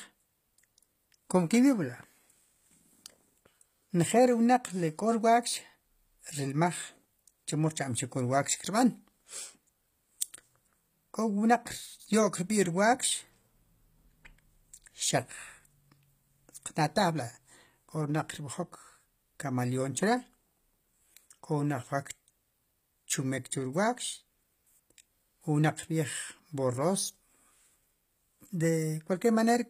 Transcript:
kum kiwilb'la' nejel ri wnaq ri k'o rwakx rilmaj chemo rchamxik wu rwakx kirb'an k'o wnaq kiryo'k rb'i' rwakx xaq ttata'j b'la k'o wnaq kirb'ijoj kamaleón chre' k'o wnaq qa kchumek chu rwakx k'o wnaq kirb'ij borros de cualqueir manera